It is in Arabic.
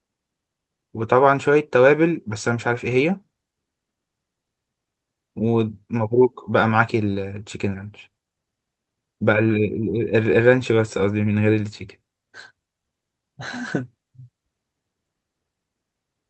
وطبعا شوية توابل بس انا مش عارف ايه هي ومبروك بقى معاكي التشيكن رانش بقى ال- ال- ال- الرانش بس قصدي من غير التشيكن